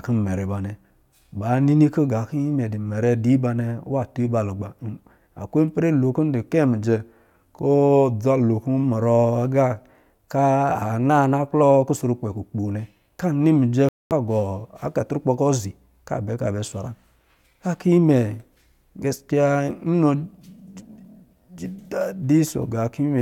kɔ̄ ndɔ̄ mɛrɛ ba nnɛ ba nini kɔ̄ gā kɔ̄ mɛ dɔ̄ mɛrɛ dɔ̄ iba nnɛ nwa to iba wgba. Ipɛra lo kɔ̄ dɔ̄ kɛ myɛ dza lo kɔ̄ nmorɔ agā ka a na na dɔ kuskukpɛ kukpo nnɛ ka nini mijɛ ka gɔ akatrukpo kɔ̄ zi ka bɛ ka bɛ swara ka kɔ̄ imɛ gasikiya inɔ jɛdadi ɔsɔ̄ gan kɔ̄ mɛ